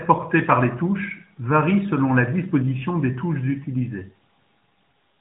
portés par les touches varient selon la disposition des touches utilisée.